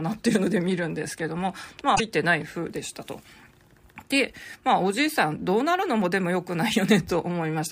なっていうので見るんですけどもまいてない風でしたと。で、まあ、おじいさんどうなるのもでも良くないよねと思いまし